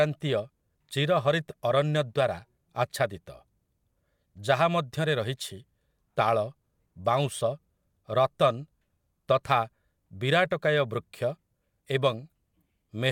ଉପକ୍ରାନ୍ତୀୟ ଚିରହରିତ୍‌ ଅରଣ୍ୟ ଦ୍ୱାରା ଆଚ୍ଛାଦିତ, ଯାହା ମଧ୍ୟରେ ରହିଛି ତାଳ, ବାଉଁଶ, ରତନ୍ ତଥା ବିରାଟକାୟ ବୃକ୍ଷ ଏବଂ